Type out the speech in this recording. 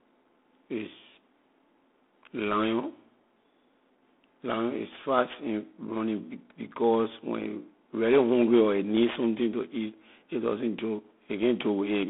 is lion, lion is fast in running be- because when a really hungry or a need something to eat it doesn’t joke a can’t joke with it a